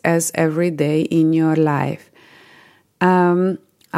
as every day in your life. Um,